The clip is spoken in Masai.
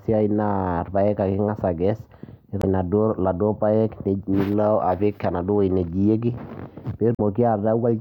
enasiai naa irpayiek ake ingas akes , nintayu ildauo payiek nilo apik enaduo weji nijiyeki peetumoki ataaku